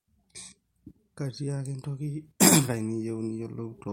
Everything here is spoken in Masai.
ketii ake entoki kae niyieu niyiolou to